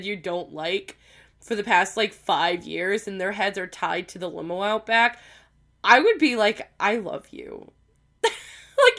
you don't like for the past like five years, and their heads are tied to the limo out back," I would be like, "I love you." like